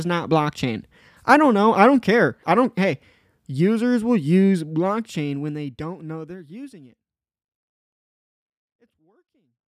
not blockchain. I don't know. I don't care. I don't. Hey, users will use blockchain when they don't know they're using it. It's working.